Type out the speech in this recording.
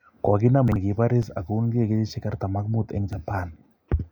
Kaginam negipariis ako winykeee kenyisiek 45 en Japan